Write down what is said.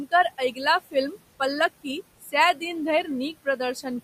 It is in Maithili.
हुनकर अगिला फिल्म पल्लक्की सए दिन धरि नीक प्रदर्शन